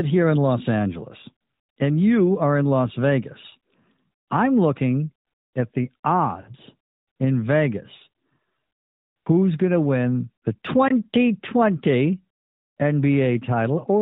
here in Los Angeles and you are in Las Vegas, I'm looking at the odds in Vegas. Who's going to win the 2020 NBA title, or